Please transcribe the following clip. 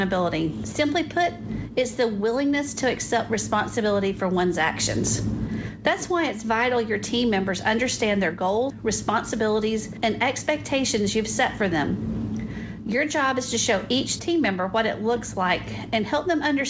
accountability. Simply it's is the willingness to accept responsibility for one's actions. That's why it's vital your team members understand their goals, responsibilities, and expectations you've set for them. Your job is to show each team member what it looks like and help them